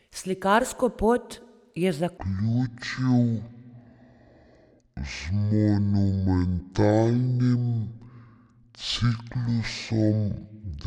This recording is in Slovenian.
Slikarsko pot je zaključil z monumentalnim ciklusom